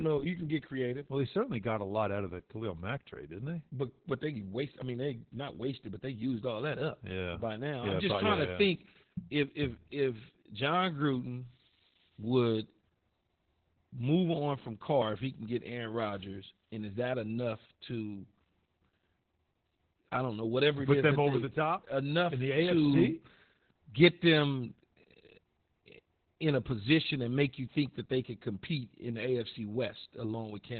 know. You can get creative. Well, he certainly got a lot out of the Khalil Mack trade, didn't they? But but they waste. I mean, they not wasted, but they used all that up. Yeah. By now, yeah, I'm just probably, trying yeah, to yeah. think if if if Jon Gruden would move on from Carr if he can get Aaron Rodgers, and is that enough to? I don't know. Whatever put them over they, the top enough in the AFC. get them in a position and make you think that they could compete in the AFC West along with